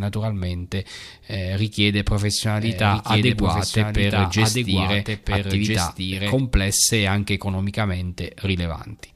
naturalmente eh, richiede professionalità adeguate per gestire attività complesse e anche economicamente rilevanti.